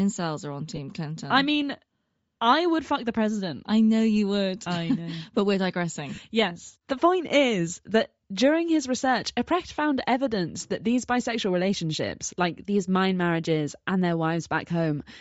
incels are on Team Clinton. I mean, I would fuck the president. I know you would. I know. but we're digressing. Yes. The point is that during his research, Epprecht found evidence that these bisexual relationships, like these mine marriages and their wives back home,